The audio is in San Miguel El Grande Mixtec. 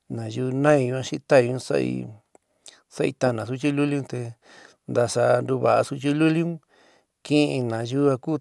nayu na'i xi ta'i sai sai tána suchi lulite ntasa ntuva'a suchi luli un: kɨin nayú ja ku